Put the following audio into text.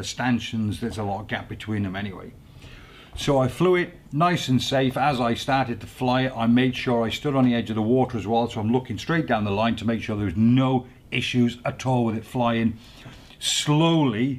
stanchions, there's a lot of gap between them anyway. So I flew it nice and safe. As I started to fly it, I made sure I stood on the edge of the water as well. So I'm looking straight down the line to make sure there was no issues at all with it flying slowly